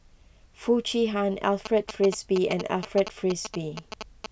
Foo Chee Han Alfred Frisby and Alfred Frisby